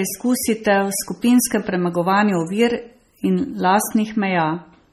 preizkusite v skupinskem premagovanju ovir in lastnih meja.